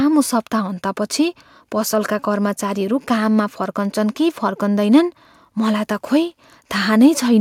लामो सप्ताहन्तपछि पसलका कर्मचारीहरू काममा फर्कन्छन् कि फर्किँदैनन्, मलाई त खोई थाहा नै छैन।